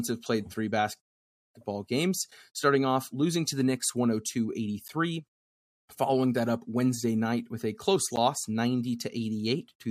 have played three basketball games, starting off losing to the Knicks 102 83, Following that up Wednesday night with a close loss, 90 to 88 to